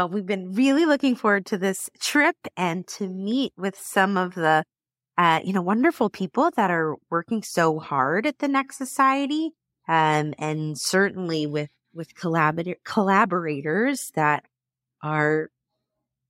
we've been really looking forward to this trip and to meet with some of the uh, you know wonderful people that are working so hard at the NEC Society, um, and certainly with with collaborator, collaborators that are